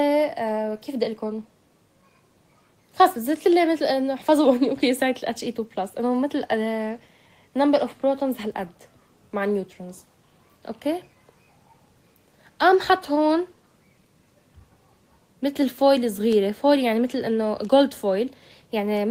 آه كيف بدي لكم خلص بتزتلي مثل انه احفظوا نيوكليس تاعت الاتش اي 2 بلس انه مثل نمبر اوف بروتونز هالقد مع النيوترونز اوكي قام حط هون مثل فويل صغيرة فويل يعني مثل انه جولد فويل يعني